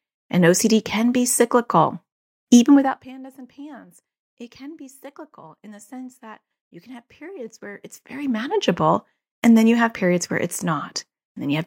And OCD can be cyclical. Even without PANDAS and PANS, it can be cyclical in the sense that you can have periods where it's very manageable and then you have periods where it's not. And then you have